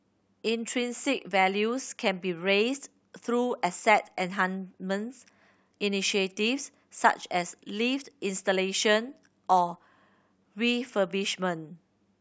intrinsic values can be raised through asset enhancements initiatives such as lift installation or refurbishment